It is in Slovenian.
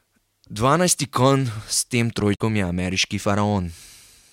Dvanajsti konj s tem trojčkom je Ameriški faraon.